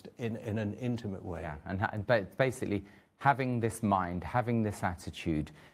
in, in an intimate way. Yeah, and, and basically having this mind, having this attitude,